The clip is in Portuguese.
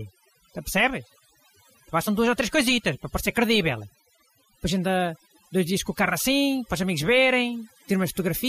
Tu tá, percebes? Te então bastam duas ou três coisitas para parecer credível. Depois anda dois dias com o carro assim, para os amigos verem, tira umas